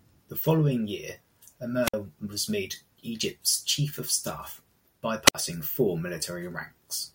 The following year, Amer was made Egypt's Chief-of-Staff, bypassing four military ranks.